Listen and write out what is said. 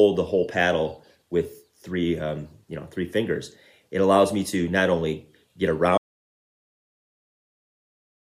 the whole paddle with three, um, you know, three fingers. It allows me to not only get around